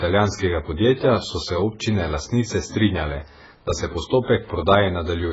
italijanskega podjetja, so se občine lastnice strinjale, da se postopek prodaje nadaljuje.